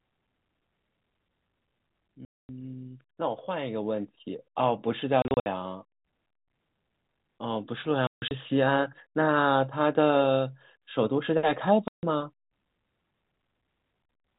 嗯，那我换一个问题。哦，不是在洛阳，嗯，不是洛阳，不是西安，那它的首都是在开封吗？